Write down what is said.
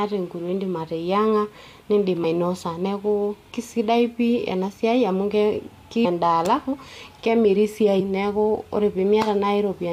enkurue indim atenyeng'a, nindim ainosa neaku, keisidai pii ena siai amu endaa, alafu kemiri sii neaku ore pee miata naaji iropiyiani